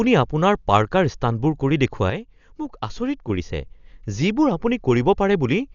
আপোনাৰ পাৰ্কাৰ ষ্টাণ্টবোৰ কৰি দেখুৱাই মোক আচৰিত কৰিছে যিবোৰ আপুনি কৰিব পাৰে বুলি